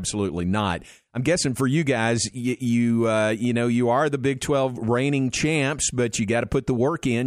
"Absolutely not." I'm guessing for you guys, you you, uh, you know you are the Big 12 reigning champs, but you got to put the work in,